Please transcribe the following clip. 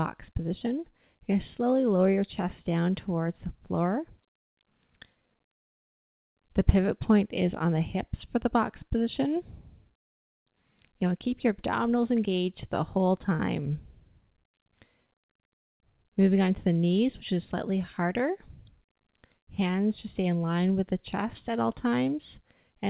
box position. You're going to slowly lower your chest down towards the floor the pivot point is on the hips for the box position. You know, keep your abdominals engaged the whole time. Moving on to the knees, which is slightly harder. Hands should stay in line with the chest at all times, and